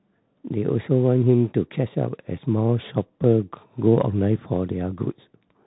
they also want him to catch up as more shopper go online for their goods